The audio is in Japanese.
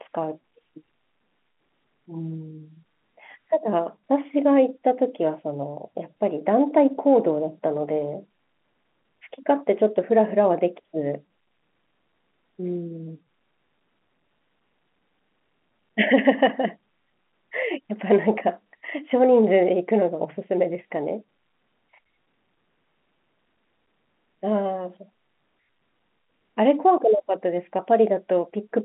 使う。うんただ、私が行った時は、その、やっぱり団体行動だったので、好き勝手ちょっとフラフラはできず、うん やっぱなんか、少人数で行くのがおすすめですかね。ああ、あれ怖くなかったですかパリだとピック